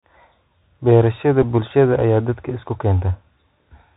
Beerashada bulshada ayaa dadka isku keenta.